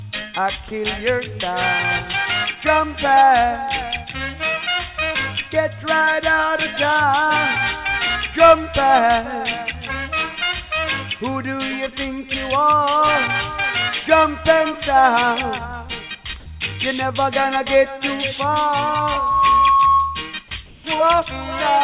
I kill your sound. Trumpet, get right out of town. Trumpet, who do you think you are? Jumping sound, you're never gonna get too far uptown.